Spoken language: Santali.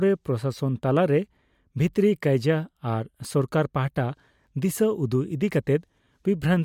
ᱠᱚᱨᱮ ᱯᱨᱚᱥᱟᱥᱚᱱ ᱛᱟᱞᱟᱨᱮ ᱵᱷᱤᱛᱨᱤ ᱠᱟᱹᱭᱡᱟᱹ ᱟᱨ ᱥᱚᱨᱠᱟᱨ ᱯᱟᱦᱴᱟ ᱫᱤᱥᱟᱹ ᱩᱫᱩᱜ ᱤᱫᱤ ᱠᱟᱛᱮᱫ ᱵᱤᱵᱷᱨᱟᱱᱛᱤ